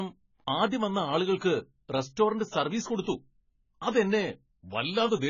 ആദ്യം വന്ന ആളുകൾക്ക് റെസ്റ്റോറന്റ് സർവീസ് കൊടുത്തു , അത് എന്നെ വല്ലാതെ